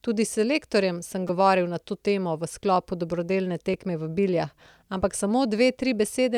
Tudi s selektorjem sem govoril na to temo v sklopu dobrodelne tekme v Biljah, ampak samo dve, tri besede